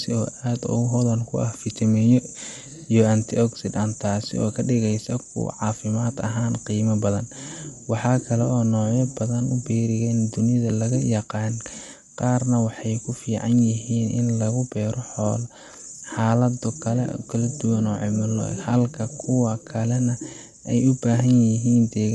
oo aad u hodan ku ah fitamiinno iyo antioxidants, taasoo ka dhigaysa kuwo caafimaad ahaan qiimo badan. Waxaa jira noocyo badan oo berry ah oo dunida laga yaqaan, qaarna waxay ku fiican yihiin in lagu beero xaalado kala duwan oo cimilo, halka kuwa kalena ay u baahan yihiin deegaan